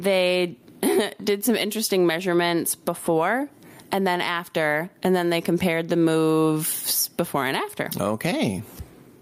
they did some interesting measurements before and then after, and then they compared the moves before and after. Okay.